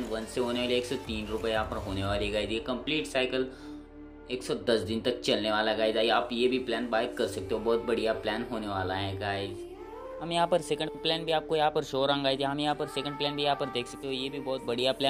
one से होने वाली है एक सौ तीन रुपये यहाँ पर होने वाली है गाइज ये कंप्लीट साइकिल दस दिन तक चलने वाला गाइज आप ये भी प्लान बाय कर सकते हो बहुत बढ़िया प्लान होने वाला है गाइज हम यहाँ पर सेकंड प्लान भी आपको यहाँ पर शो रंग आए थे हम यहाँ पर सेकंड प्लान भी यहाँ पर देख सकते हो ये भी बहुत बढ़िया प्लान